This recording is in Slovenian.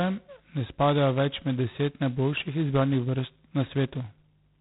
ne spadajo več med deset najboljših izbranih vrst na svetu.